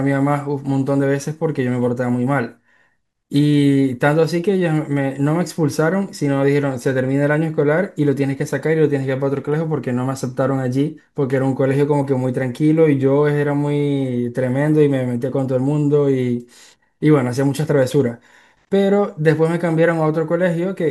a mi mamá un montón de veces porque yo me portaba muy mal. Y tanto así que ellos me- no me expulsaron, sino dijeron, se termina el año escolar y lo tienes que sacar y lo tienes que ir para otro colegio porque no me aceptaron allí, porque era un colegio como que muy tranquilo y yo era muy tremendo y me metía con todo el mundo y bueno, hacía muchas travesuras. Pero después me cambiaron a otro colegio que